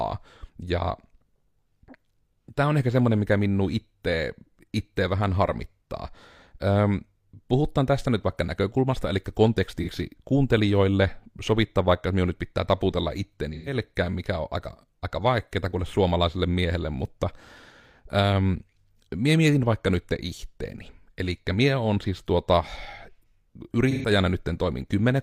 Ja tämä on ehkä semmoinen, mikä minun itse, vähän harmittaa. Öm, puhutaan tästä nyt vaikka näkökulmasta, eli kontekstiksi kuuntelijoille, sovittaa vaikka, että minun nyt pitää taputella itteni selkään, mikä on aika, aika vaikeaa kuin suomalaiselle miehelle, mutta ähm, mie mietin vaikka nyt itteeni Eli mie on siis tuota, yrittäjänä nyt toimin kymmenettä